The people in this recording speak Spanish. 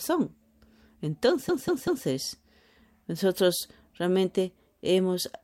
corazón, entonces nosotros realmente hemos